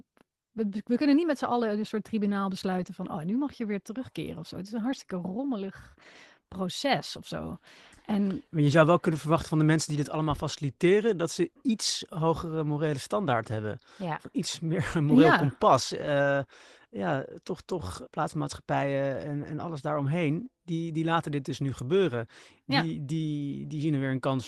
we, we, kunnen niet met z'n allen een soort tribunaal besluiten van, oh, nu mag je weer terugkeren of zo. Het is een hartstikke rommelig proces of zo. En... Maar je zou wel kunnen verwachten van de mensen die dit allemaal faciliteren, dat ze iets hogere morele standaard hebben. Ja. Of iets meer moreel kompas. Eh, ja, toch, toch plaatsmaatschappijen en, en alles daaromheen, die, die laten dit dus nu gebeuren. Die, die, die zien er weer een kans